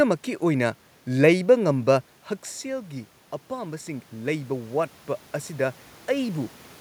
ꯄꯨꯝꯅꯃꯛꯀꯤ ꯑꯣꯏꯅ ꯂꯩꯕ ꯉꯝꯕ ꯍꯛꯁꯦꯜꯒꯤ ꯑꯄꯥꯝꯕꯁꯤꯡ ꯂꯩꯕ ꯋꯥꯠꯄ ꯑꯁꯤꯗ ꯑꯩꯕꯨ